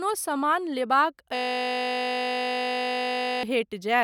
समान लेबाक भेटि जायत।